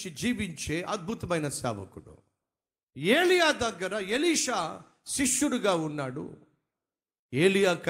జీవించే అద్భుతమైన సేవకుడు ఏలియా దగ్గర ఎలీషా శిష్యుడుగా ఉన్నాడు ఏలియా